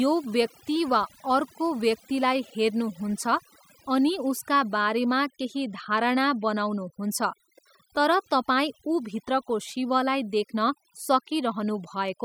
यो व्यक्ति वा अर्को व्यक्तिलाई हेर्नुहुन्छ अनि उसका बारेमा केही धारणा बनाउनुहुन्छ तर तपाईँ ऊभित्रको शिवलाई देख्न सकिरहनुभएको